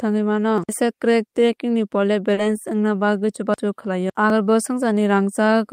mwthangwi mano. Kaisa trekking ni pole balance wngna bagwi chubachu khlaio. Ang bo swngcharni rangchak